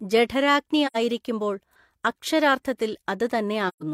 ജഠരാഗ്നി ആയിരിക്കുമ്പോൾ അക്ഷരാർത്ഥത്തിൽ അത് തന്നെയാകുന്നു.